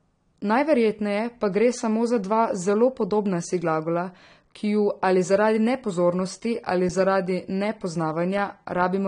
Najverjetneje pa gre samo za dva zelo podobna si glagola, ki ju ali zaradi nepozornosti ali zaradi nepoznavanja rabimo